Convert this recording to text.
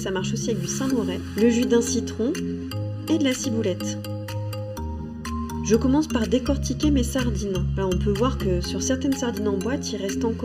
ça marche aussi avec du saint-moret, le jus d'un citron et de la ciboulette. Je commence par décortiquer mes sardines. Là, on peut voir que sur certaines sardines en boîte, il reste